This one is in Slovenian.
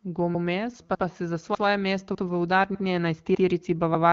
Gomez pa se za svoje mesto v udarni enajsterici